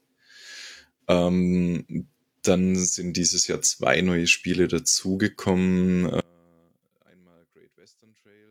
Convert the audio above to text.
Ähm, dann sind dieses Jahr zwei neue Spiele dazugekommen. Trail,